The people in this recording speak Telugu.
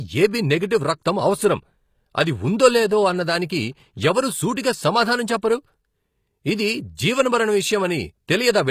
ఏబీ నెగిటివ్ రక్తం అవసరం, అది ఉందో లేదో అన్నదానికి ఎవరు సూటిగా సమాధానం చెప్పరు! ఇది జీవనమరణ విషయం అని తెలియదా